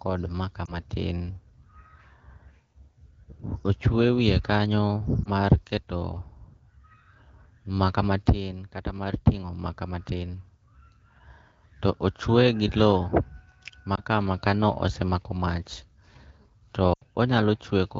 kod makaa matin, ochwe wiye kanyo mar keto makaa matin kata mar tingo' makaa matin, to ochweye gi lowo ma ka makaano osemako mach to onyalo chweko